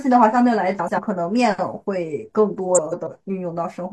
西的话，相对来讲，可能面会更多的运用到生